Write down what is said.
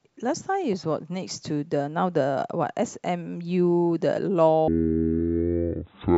last time it was next to the now the what s_m_u the law